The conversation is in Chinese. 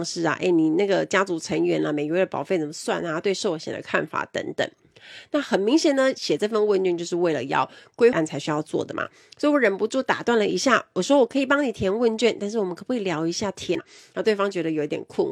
式啊，哎，你那个家族成员啊，每个月保费怎么算啊？对寿险的看法等等。那很明显呢，写这份问卷就是为了要规案才需要做的嘛，所以我忍不住打断了一下，我说我可以帮你填问卷，但是我们可不可以聊一下天然后对方觉得有一点困